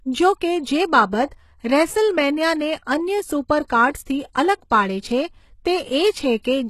જોકે, જે બાબત રેસલમેનિયાને અન્ય સુપરકાર્ડ્સથી અલગ પાડે છે તે એ છે કે